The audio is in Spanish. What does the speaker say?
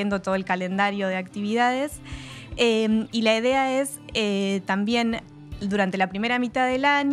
todo el calendario de actividades. Em, y la idea es eh, también durante la primera mitad del año,